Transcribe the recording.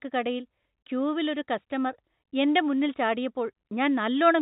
കടയിൽ ക്യൂവിൽ ഒരു കസ്റ്റമര്‍ എന്‍റെ മുന്നിൽ ചാടിയപ്പോൾ ഞാൻ നല്ലോണം